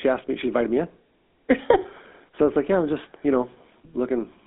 She asked me, she invited me in. so I was like, yeah, I'm just, you know, looking.